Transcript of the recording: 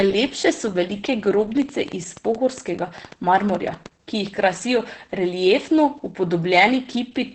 Najlepše so velike grobnice iz pohorskega marmorja, ki jih krasijo reliefno upodobljeni kipi